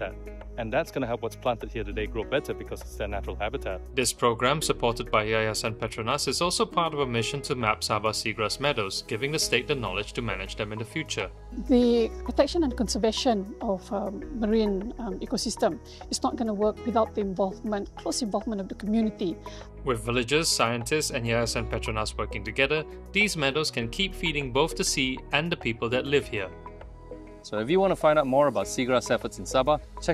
And that's going to help what's planted here today grow better because it's their natural habitat. This program, supported by Yayasan Petronas, is also part of a mission to map Sabah seagrass meadows, giving the state the knowledge to manage them in the future. The protection and conservation of um, marine um, ecosystem is not going to work without the involvement, close involvement of the community. With villagers, scientists and Yayasan Petronas working together, these meadows can keep feeding both the sea and the people that live here. So if you want to find out more about Seagrass efforts in Sabah, check